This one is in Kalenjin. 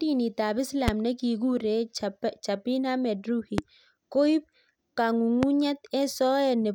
diniit ap Islam nekikuree Jabin Ahmed Ruhii koip kangunyngunyet eng Soet